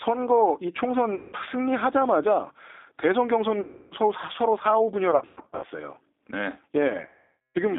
선거 이 총선 승리하자마자 대선 경선 서로, 서로 사호 분열하기 바빴어요. 네. 예. 지금